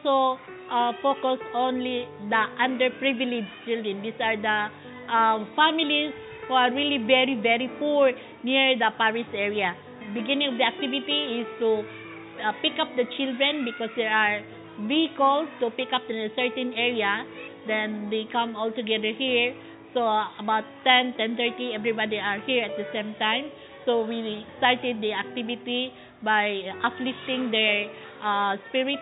also uh, focus only the underprivileged children. These are the um, families who are really very, very poor near the parish area. Beginning of the activity is to uh, pick up the children because there are vehicles to pick up in a certain area. Then they come all together here so uh, about 10, 10.30, everybody are here at the same time. So we started the activity by uplifting their uh, spirit